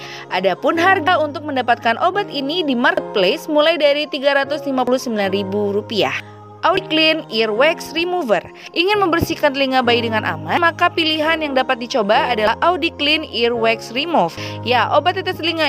Adapun harga untuk mendapatkan obat ini di marketplace mulai dari Rp359.000. Audi Clean Ear Wax Remover. Ingin membersihkan telinga bayi dengan aman, maka pilihan yang dapat dicoba adalah Audi Clean Ear Wax Remove. Ya, obat tetes telinga